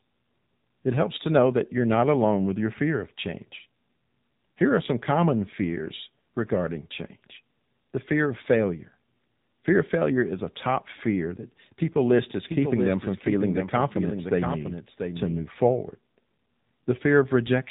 It helps to know that you're not alone with your fear of change. Here are some common fears regarding change the fear of failure. Fear of failure is a top fear that people list as keeping them from feeling the confidence they need to move forward. The fear of rejection.